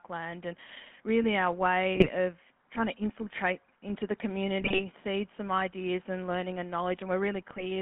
Parkland and really our way of trying to infiltrate into the community, seed some ideas and learning and knowledge. And we're really clear